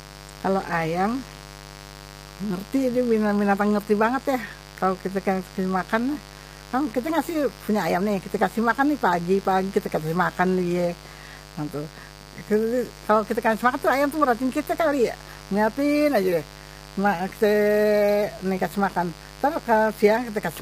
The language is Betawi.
Kalau ayam, ngerti, binatang-binatang ngerti banget de. Kalau kite kasih makan, kalau kite punya ayam nih, kite kasih makan pagi-pagi, kite kasih makan. Kalau kite kasih makan, ayam tu ngeliatin kite kali ya. Ngeliatin aja deh. Kite kasih makan. Terus siang kite kasih